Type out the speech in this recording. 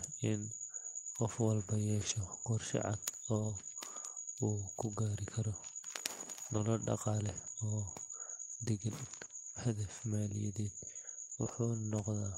in qof walba yeesho qorshe cad oo uu ku gaari karo nolol dhaqaale oo deggan. Hadaf maaliyadeed wuxuu noqon